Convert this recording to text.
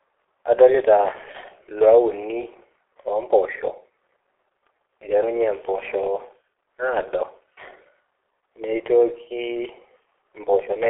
Adolita iluaat uni oo mpoosho iterunye mpoosho naado neitoki